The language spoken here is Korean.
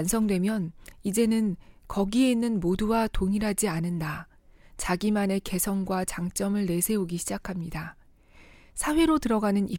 완성되면 이제는 거기에 있는 모두와 동일하지 않은 나, 자기만의 개성과 장점을 내세우기 시작합니다. 사회로 들어가는